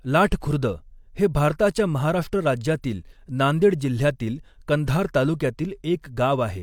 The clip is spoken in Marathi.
लाठखुर्द हे भारताच्या महाराष्ट्र राज्यातील नांदेड जिल्ह्यातील कंधार तालुक्यातील एक गाव आहे.